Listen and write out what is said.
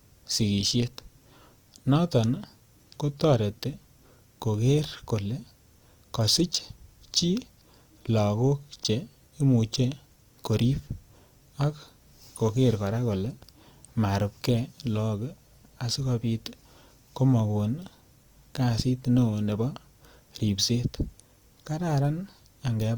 sigisiet noton ko toreti koger kole kosich chii lagok Che imuche korib ak koger kora kole marubge lagok asikomabit komokon kasit neo nebo ripset kararan